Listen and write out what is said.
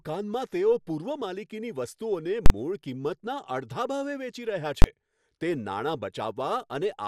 દુકાનમાં તેઓ પૂર્વ માલિકીની વસ્તુઓને મૂળ કિંમતના અડધા ભાવે વેચી રહ્યા છે. તે નાણાં બચાવવા અને